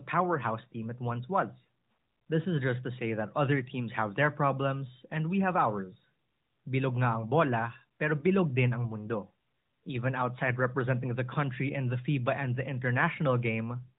powerhouse team it once was? This is just to say that other teams have their problems and we have ours. Bilog nga ang bola, pero bilog din ang mundo. Even outside representing the country in the FIBA and the international game,